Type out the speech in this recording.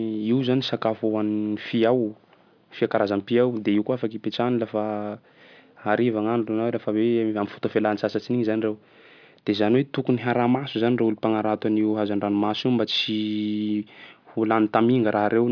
io zany sakafo hohanin'ny fia ao, fia karazam-pia ao. De io koa afaky ipetrahany lafa ariva gn'andro na rehefa hoe am'fotoa fialan-tsasatsy igny zany reo. De zany hoe tokony arahi-maso zany reo olo mpagnarato an'io hazan-dranomasy io mba tsy ho lany taminga raha reo